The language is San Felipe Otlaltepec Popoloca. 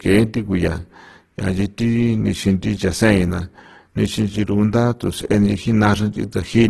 ke thi ko yaa ncha thi nixinxi thi ruguntha nixi xra tho jini